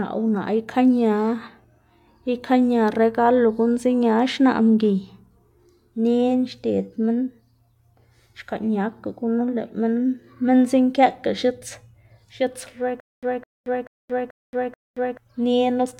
unaꞌ ikaꞌña ikaꞌña regalo guꞌn ziña xnaꞌ mgiy nen xded minn xkaꞌñaka gunu lëꞌ minn minn zikëꞌka x̱its x̱its regalo nenla